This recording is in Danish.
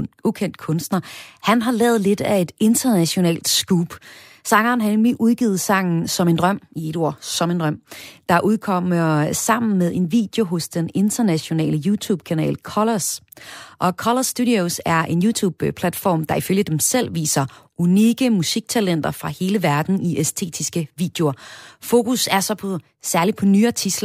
ukendt kunstner, han har lavet lidt af et internationalt scoop. Sangeren har nemlig udgivet sangen Som en drøm, i et ord, Som en drøm, der udkommer sammen med en video hos den internationale YouTube-kanal Colors. Og Colors Studios er en YouTube-platform, der ifølge dem selv viser unikke musiktalenter fra hele verden i æstetiske videoer. Fokus er så på, særligt på nye artister,